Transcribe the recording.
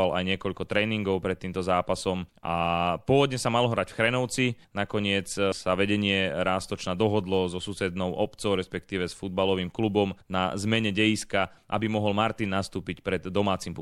aj niekoľko tréningov pred týmto zápasom a pôvodne sa malo hrať v Chrenovci. Nakoniec eh, sa vedenie Rástočna dohodlo so susednou obcov, respektíve s futbalovým klubom na zmene dejiska, aby mohol Martin nastúpiť pred domácim